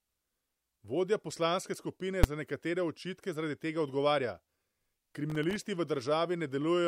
Vodja poslanske skupine na nekatere očitke zaradi tega odgovarja: "Kriminalisti v državi ne delujejo